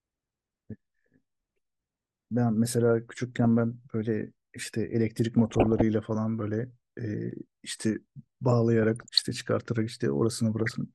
Ben mesela küçükken ben böyle işte elektrik motorlarıyla falan böyle e, işte bağlayarak işte çıkartarak işte orasını burasını